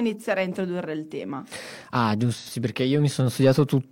iniziare a introdurre il tema. Ah, giusto, sì, perché io mi sono studiato tutto,